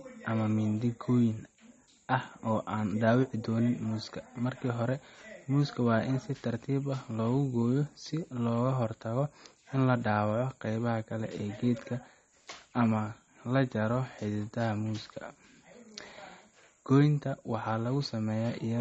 ama mindi goyn ah oo aan dhaawici doonin muska. Marka hore, muska waa in si tartiib ah loogu gooyo si looga hortago in la dhaawaco qaybaha kale ee geedka ama la jaro xididada muska. Goynta waxaa lagu sameeyaa